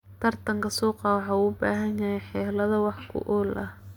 Tartanka suuqa waxa uu u baahan yahay xeelado wax ku ool ah.